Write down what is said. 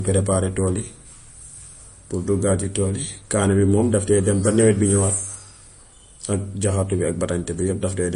préparer tool yi pour duggaat ci tool yi. Kaani bi moom daf dee dem ba nawet bi ñëwaat ak jaxatu bi ak batañta bi. Yépp daf dee